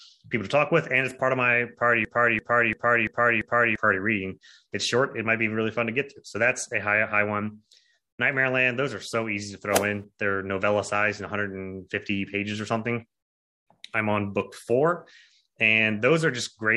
people to talk with and it's part of my priority priority reading it's short it might be really fun to get to so that's a high high one nightmare land those are so easy to throw in they're novella size, and 150 pages or something i'm on book four and those are just great